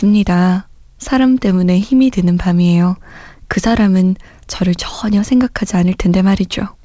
없습니다. 사람 때문에 힘이 드는 밤이에요. 그 사람은 저를 전혀 생각하지 않을 텐데 말이죠.